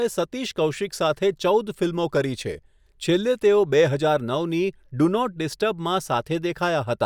સતીશ કૌશિક સાથે ચૌદ ફિલ્મો કરી છે, છેલ્લે તેઓ બે હજાર નવની 'ડુ નોટ ડીસ્ટર્બ'માં સાથે દેખાયા હતા.